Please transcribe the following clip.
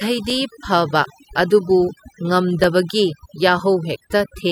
ꯐꯕ ꯑꯗꯨꯕꯨ ꯉꯝꯗꯕꯒꯤ ꯌꯥꯍꯧ ꯍꯦꯛꯇ